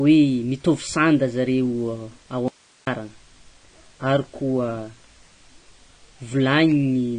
mitovy sanda zare ao am-pianarana ary koa volagniny